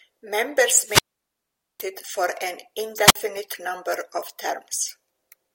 Members for an indefinite number of terms.